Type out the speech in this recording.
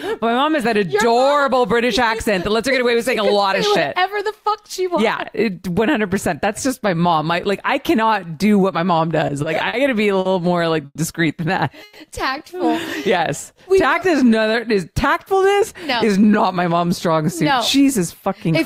But my mom has that adorable mom, British accent that lets her get away with saying a lot of shit. Ever the fuck she wants. Yeah, one hundred percent. That's just my mom. My like I cannot do what my mom does. Like I gotta be a little more like discreet than that. Tactful. yes. We Tact is another is tactfulness no. is not my mom's strong suit. No. Jesus fucking if,